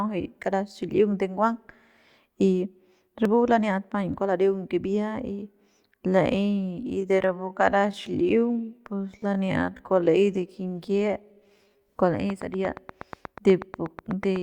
jay kara xil'iung de nguang y rapu laniap paiñ kua lareung kibia y la'ey y de rapu kara xil'iung pus rapu laniat kua la'ey de kinyiep kua la'ey saria de pu pu kari jay de